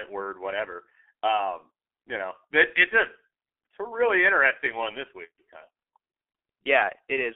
Word, whatever. Um, you know, that it's a it's a really interesting one this week. Huh? Yeah, it is.